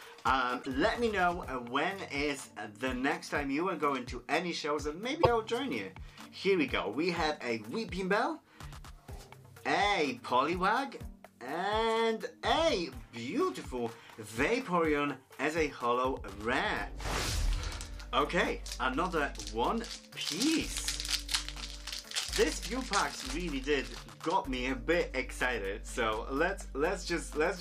Um, let me know uh, when is the next time you are going to any shows and maybe I'll join you. Here we go. We have a Weepinbell, a Poliwag, and a beautiful Vaporeon as a holo red. Okay, another one piece. This few packs really did got me a bit excited. So let's let's just let's